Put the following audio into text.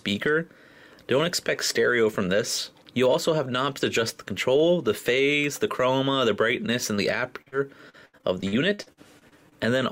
speaker. Don't expect stereo from this. You also have knobs to adjust the control, the phase, the chroma, the brightness, and the aperture of the unit. And then